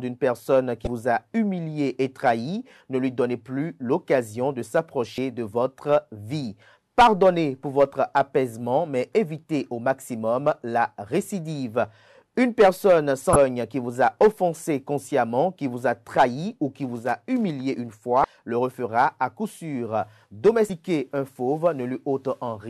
d'une personne qui vous a humilié et trahi, ne lui donnez plus l'occasion de s'approcher de votre vie. Pardonnez pour votre apaisement, mais évitez au maximum la récidive. Une personne sans vergogne qui vous a offensé consciemment, qui vous a trahi ou qui vous a humilié une fois, le refera à coup sûr. Domestiquer un fauve ne lui ôte en